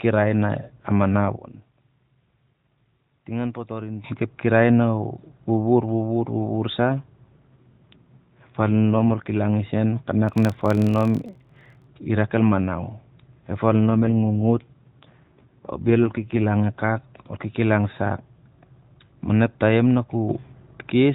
kirai na manau on. Ting an potor itik ep kirai ac u wuwur, wuwur sa ef falian ol kilang isen kavak ef falinon i rak el manau. I ngungut ap bel ol kikilang aka, ol kikilang aka, ol kikilang sak maon ep taim na ku